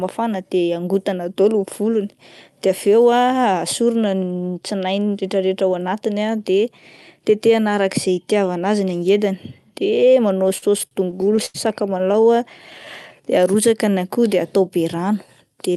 mafana de angotana daholo ny volony de avy eo ah asorina ny tsinainy retraretra ao anatiny de tetehina araka izay hitiavana azy ny angedany de manao sôsy tongolo sy sakamalao ah de arotsaka ny akoho de atao be rano de